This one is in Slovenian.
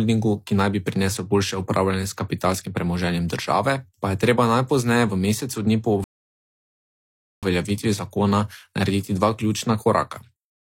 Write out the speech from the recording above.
holdingu, ki naj bi prinesel boljše upravljanje s kapitalskim premoženjem države, pa je treba najpozneje v mesecu dni po uveljavitvi zakona narediti dva ključna koraka.